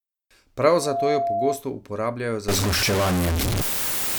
Prav zato jo pogosto uporabljajo za zgoščevanje.